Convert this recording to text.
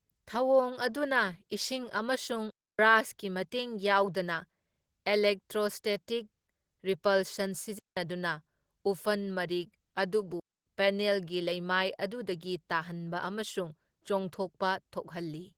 ꯊꯧꯑꯣꯡ ꯑꯗꯨꯅ ꯏꯁꯤꯡ ꯑꯃꯁꯨꯡ ꯕ꯭ꯔꯁꯀꯤ ꯃꯇꯦꯡ ꯌꯥꯎꯗꯅ ꯑꯦꯂꯦꯛꯇ꯭ꯔꯣꯁꯇꯦꯇꯤꯛ ꯔꯦꯄꯜꯁꯟ ꯁꯤꯖꯤꯟꯅꯗꯨꯅ ꯎꯐꯟ ꯃꯔꯤꯛ ꯑꯗꯨꯕꯨ ꯄꯦꯅꯦꯜꯒꯤ ꯂꯩꯃꯥꯏ ꯑꯗꯨꯗꯒꯤ ꯇꯥꯍꯟꯕ ꯑꯃꯁꯨꯡ ꯆꯣꯡꯊꯣꯛꯄ ꯊꯣꯛꯍꯜꯂꯤ꯫